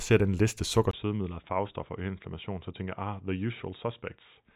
ser den liste sukker, sødemidler, farvestoffer og inflammation, så tænker jeg, ah, the usual suspects.